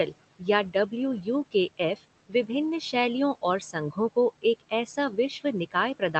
या W U K F विभिन्न शैलियों और संघों को एक ऐसा विश्व निकाय प्रदान